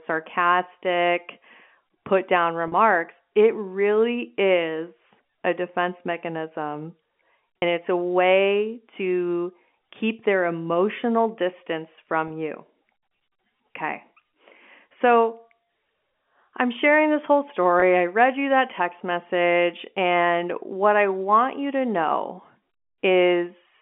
sarcastic put down remarks it really is a defense mechanism and it's a way to keep their emotional distance from you. Okay. So I'm sharing this whole story. I read you that text message. And what I want you to know is